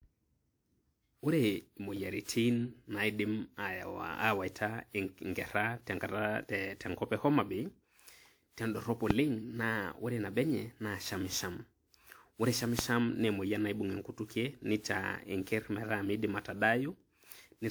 Ore imoyiaritin naidimi aawaita inkera tenkop e homabay, tedorop oleng' naa nabo enye naa shamsham, ore shamsham naa emoyian naibung' enkutukie neitaa enker metaa meidim atadaayu,